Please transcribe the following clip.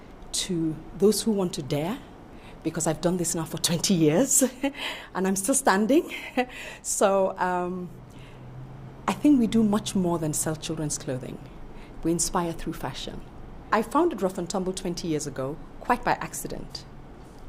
to those who want to dare, because I've done this now for 20 years and I'm still standing. so um, I think we do much more than sell children's clothing. We inspire through fashion. I founded Rough and Tumble 20 years ago, quite by accident.